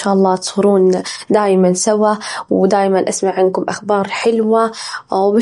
شاء الله تصيرون دايماً سوا ودايماً أسمع عنكم أخبار حلوة، بشوف